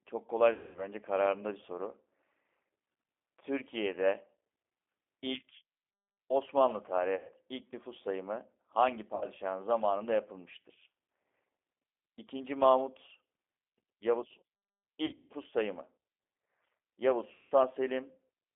çok kolay Bence kararında bir soru. Türkiye'de ilk Osmanlı tarihi evet, ilk nüfus sayımı hangi padişahın zamanında yapılmıştır? İkinci Mahmut, Yavuz, ilk nüfus sayımı. Yavuz Sultan Selim,